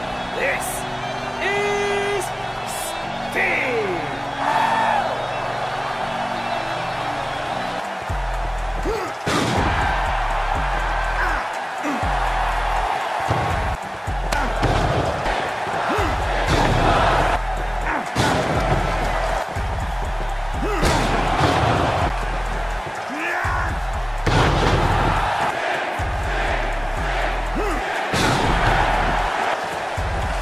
This is Sting! Oh!